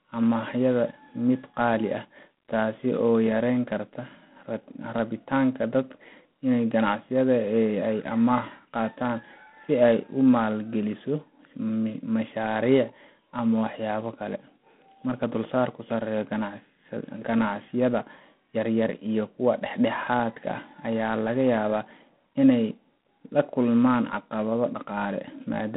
amaahda mid qaali ah, taasoo yareyn karta rabitaanka dadka iyo ganacsiyada ee ah in ay amaah qaataan si ay u maalgeliso mashaariic ama waxyaabo kale. Marka dulsaarka sareeyo, ganacsiyada yaryar iyo kuwa dhexdhexaadka ah ayaa laga yaabaa inay la kulmaan caqabado dhaqaale, maadaama